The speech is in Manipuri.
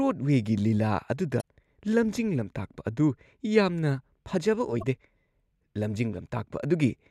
ꯕ꯭ꯔꯣꯗꯋꯦꯒꯤ ꯂꯤꯂꯥ ꯑꯗꯨꯗ ꯂꯝꯖꯤꯡ-ꯂꯝꯇꯥꯛꯄ ꯑꯗꯨ ꯌꯥꯝꯅ ꯐꯖꯕ ꯑꯣꯏꯈꯤꯗꯦ ꯫ ꯂꯝꯖꯤꯡ ꯂꯝꯇꯥꯛꯄ ꯑꯗꯨꯒꯤ